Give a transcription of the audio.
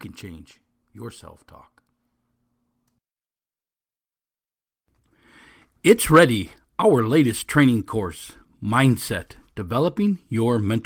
can change your self talk. It's ready, our latest training course, Mindset Developing Your Mental